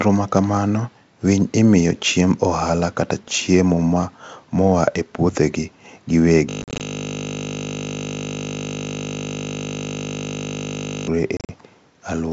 ma kamano, winy imiyo chiemb ohala kata chiemo moa e puodhogi giwegi opogore e alworano.